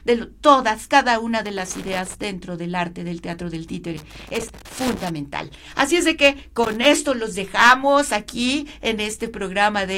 de todas, cada una de las ideas dentro del arte del teatro del títere. Es fundamental. Así es de que con esto los dejamos aquí en este programa